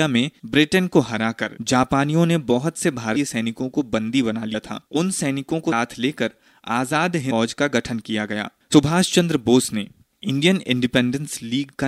में ब्रिटेन को हराकर जापानियों ने बहुत से भारतीय सैनिकों को बंदी बना लिया था उन सैनिकों को साथ लेकर आजाद फौज का गठन किया गया सुभाष चंद्र बोस ने इंडियन इंडिपेंडेंस लीग का